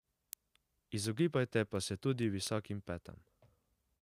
Izogibajte pa se tudi visokim petam.